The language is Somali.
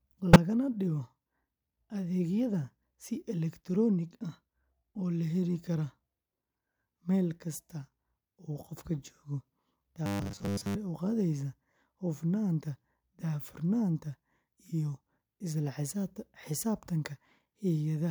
lagana dhigo adeegyada si elektaroonik ah loo heli karo meel kasta oo uu qofka joogo, taasoo sare u qaadaysa hufnaanta, daahfurnaanta, iyo isla xisaabtanka hay’adaha